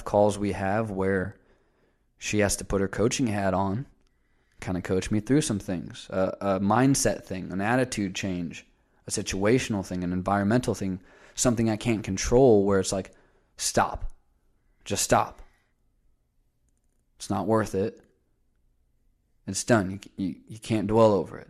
calls we have where she has to put her coaching hat on, kind of coach me through some things, a mindset thing, an attitude change, a situational thing, an environmental thing, something I can't control. Where it's like, stop, just stop it's not worth it. It's done. You, you, you can't dwell over it.